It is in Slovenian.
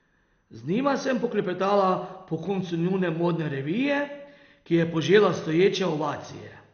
Z njima sem poklepetala po koncu njune modne revije, ki je požela stoječe ovacije.